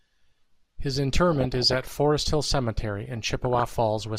His interment is at Forest Hill Cemetery in Chippewa Falls,